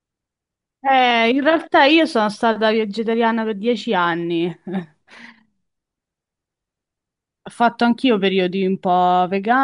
Eh, in realtà io sono stata vegetariana per dieci anni. Ho fatto anch'io periodi un po' vegana